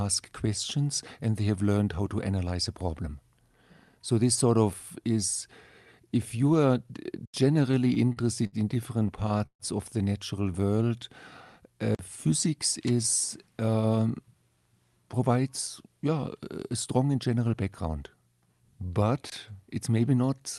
ask questions and they have learned how to analyze a problem. So, this sort of is if you are generally interested in different parts of the natural world, uh, physics is um, provides yeah a strong and general background. But it's maybe not